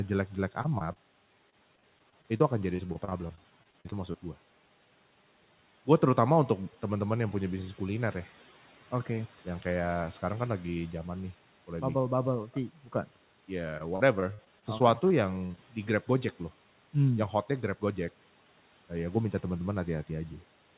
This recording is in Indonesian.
jelek-jelek amat, itu akan jadi sebuah problem. Itu maksud gue. Gue terutama untuk teman-teman yang punya bisnis kuliner ya. Oke. Okay. Yang kayak sekarang kan lagi zaman nih mulai bubble bubble tea bukan? Ya yeah, whatever. Sesuatu okay. yang di grab gojek loh. Hmm. Yang hotnya grab gojek. ya gue minta teman-teman hati-hati aja.